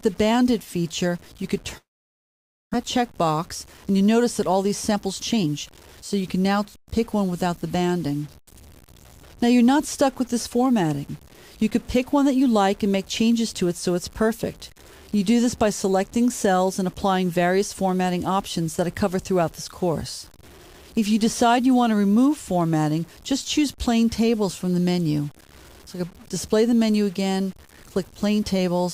the banded feature, you could turn that checkbox, and you notice that all these samples change. So you can now pick one without the banding. Now, you're not stuck with this formatting. You could pick one that you like and make changes to it so it's perfect. You do this by selecting cells and applying various formatting options that I cover throughout this course. If you decide you want to remove formatting, just choose plain tables from the menu. So display the menu again, click plain tables,